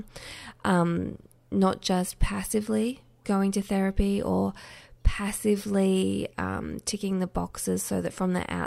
Um, not just passively going to therapy or passively um, ticking the boxes so that from the